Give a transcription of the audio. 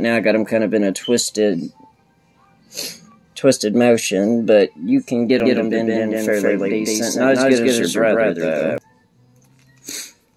now i got them kind of in a twisted twisted motion but you can get them to bend in fairly decent not as good as your brother though